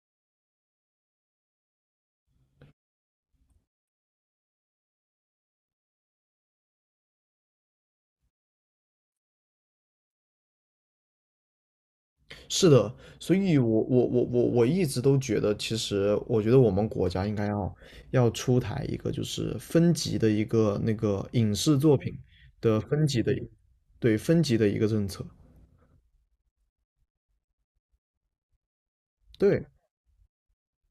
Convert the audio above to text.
是的，所以我我我我我一直都觉得，其实我觉得我们国家应该要要出台一个就是分级的一个那个影视作品的分级的一对分级的一个政策，对，